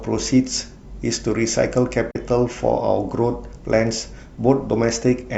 proceeds is to recycle capital for our growth plans both domestic